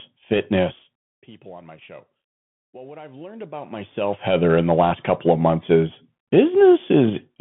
fitness people on my show? Well, what I've learned about myself, Heather, in the last couple of months is business is